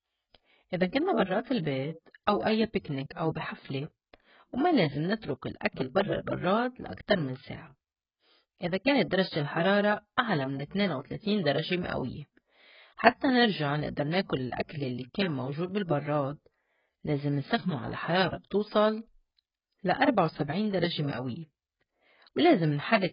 إذا كنّا برّات البيت أو أيّا بكنيك أو بي حفلة، وما لازم نترُك الأكل برّا البرّاد لأكتر من ساعة إذا كانت درجة الحرارة أعلى من تنينا وتلاتين درجة مئويّة. حتّى نرجع نأدر ناكل الأكل يلّي كان موجود بالبرّاد لازم نسخنو على حرارة بتوصل لأربعة وسبعين درجة مئويّة، ولازم نحرّك